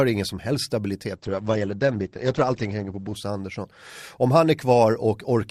ingen som helst stabilitet tror jag, vad gäller den biten. Jag tror allting hänger på Bosse Andersson. Om han är kvar och orkar